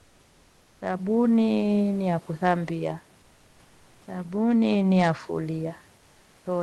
Sabuni ni yakuthambia, sabuni niyafulia